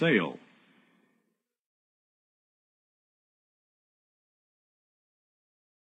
sale?